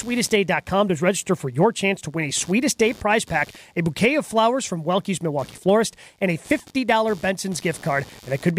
WelkieSweetestDay.com to register for your chance to win a Sweetest Day prize pack, a bouquet of flowers from Welkie's Milwaukee florist, and a $50 Benson's gift card. And it could be